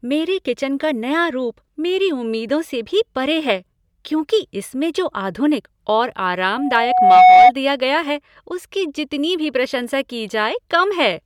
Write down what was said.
मेरी किचन का नया रूप मेरी उम्मीदों से भी परे है क्योंकि इसमें जो आधुनिक और आरामदायक माहौल दिया गया है उसकी जितनी भी प्रशंसा की जाए कम है।